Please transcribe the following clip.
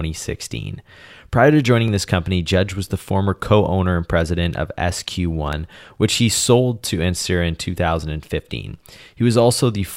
2016. Prior to joining this company, Judge was the former co owner and president of SQ1, which he sold to Ansira in 2015. He was also the